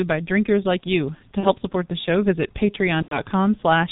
by drinkers like you. To help support the show, visit patreon.com slash